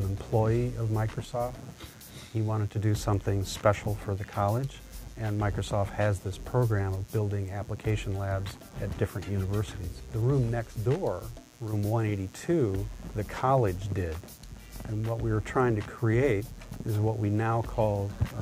employee of Microsoft. He wanted to do something special for the college, and Microsoft has this program of building application labs at different universities. The room next door, room 182, the college did. And what we were trying to create is what we now call